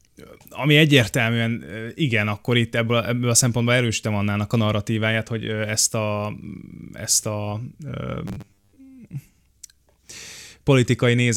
ami egyértelműen igen, akkor itt ebből, a, ebből a szempontból erősítem Annának a narratíváját, hogy ezt a, ezt a politikai